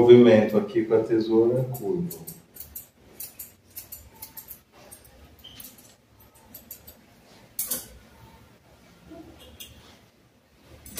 movimento aqui com a tesoura curva.